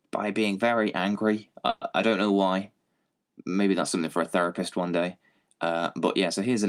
by being very angry. I, I don't know why. Maybe that's something for a therapist one day. Uh, but yeah, so here's an